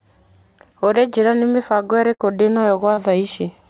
Olĩ njĩra nĩ mĩbango ĩrĩko ndĩ nayo gwa tha ici.